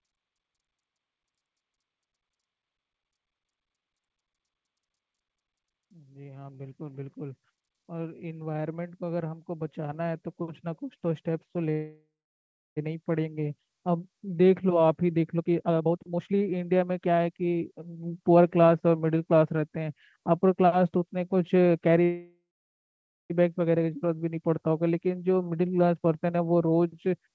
जी हाँ बिल्कुल बिल्कुल और इन्वायरमेंट को अगर हमको बचाना है तो कुछ ना कुछ तो स्टेप्स तो लेने ही पड़ेंगे अब देख लो आप ही देख लो कि अ, बहुत मोस्टली इंडिया में क्या है कि पुअर क्लास और मिडिल क्लास रहते हैं अपर क्लास तो उतने कुछ कैरी बैग वगैरह की जरूरत भी नहीं पड़ता होगा लेकिन जो मिडिल क्लास पर्सन है वो रोज